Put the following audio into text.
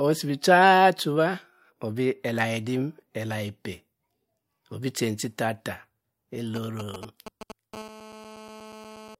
amo si ta tue wa obi elidim elieche taititata elololo